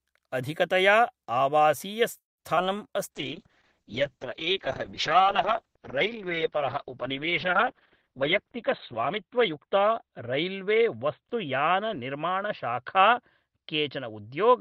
अधिकतया आवासीयस्थानम् अस्ति यत्र एकः विशालः रैल्वेपरः उपनिवेशः वैयक्तिकस्वामित्वयुक्ता रैल्वेवस्तुयाननिर्माणशाखा केचन उद्योगाः